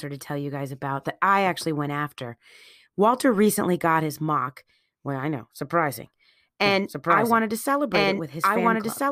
to tell you guys about that I actually went after. Walter recently got his MACH. Well, I know, surprising. And I wanted to celebrate it with his fan club.